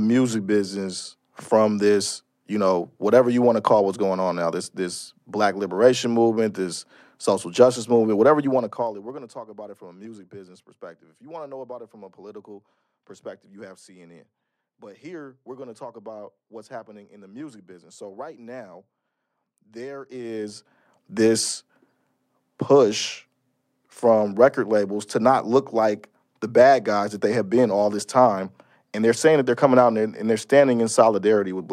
music business from this, you know, whatever you want to call what's going on now, this this black liberation movement, this social justice movement, whatever you want to call it, we're going to talk about it from a music business perspective. If you want to know about it from a political perspective, you have CNN. But here, we're going to talk about what's happening in the music business. So, right now, there is this push from record labels to not look like the bad guys that they have been all this time and they're saying that they're coming out and they're, and they're standing in solidarity with